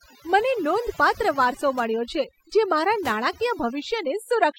મને નોંધપાત્ર વારસો મળ્યો છે, જે મારા નાણાકીય ભવિષ્યને સુરક્ષિત